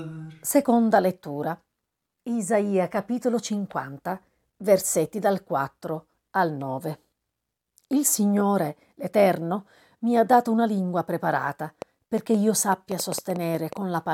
Seconda lettura. Isaia capitolo 50, versetti dal 4 al 9. Il Signore, l'Eterno, mi ha dato una lingua preparata perché io sappia sostenere con la